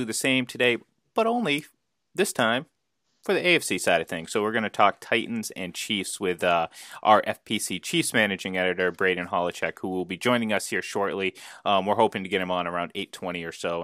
the same today, but only this time for the AFC side of things. So we're going to talk Titans and Chiefs with uh, our FPC Chiefs managing editor Braden Holecek, who will be joining us here shortly. Um, we're hoping to get him on around eight twenty or so,